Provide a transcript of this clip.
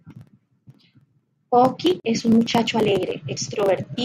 Oki es un muchacho alegre, extrovertido